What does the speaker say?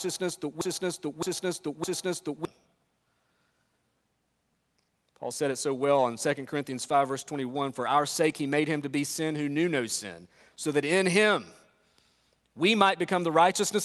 righteousness Paul said it so well in 2 Corinthians 5, verse 21 For our sake he made him to be sin who knew no sin, so that in him we might become the righteousness